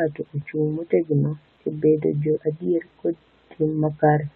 ng’ato ochung’ motegno e bedo jo adier kod tim makare.